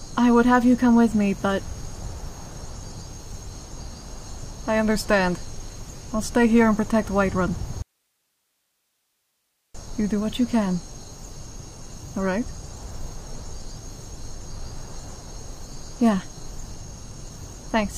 I would have you come with me, but... I understand. I'll stay here and protect Whiterun. You do what you can. Alright? Yeah. Thanks.